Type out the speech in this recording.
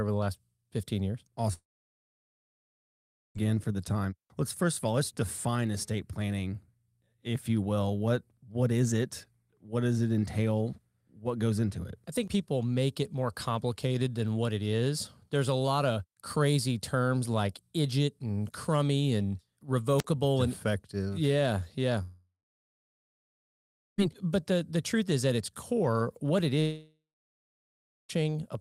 over the last 15 years. Awesome. again for the time. Let's first of all, let's define estate planning, if you will. What what is it? What does it entail? What goes into it? I think people make it more complicated than what it is. There's a lot of crazy terms like idiot and Crummey and revocable defective. and yeah yeah mean but the the truth is at its core what it a